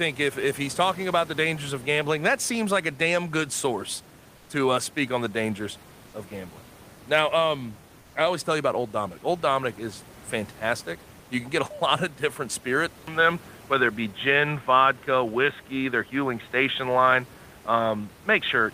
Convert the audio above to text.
think if, if he's talking about the dangers of gambling, that seems like a damn good source to uh, speak on the dangers of gambling. Now, um, I always tell you about Old Dominick. Old Dominick is fantastic. You can get a lot of different spirits from them, whether it be gin, vodka, whiskey, their Huling Station line. Um, make sure you get